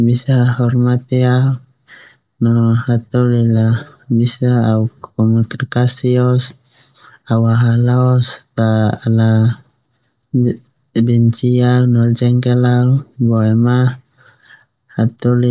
bisa hormati au no hataholi la bisa au komonikasi oos au ahal oos ta beci au jenkel au boema hatahali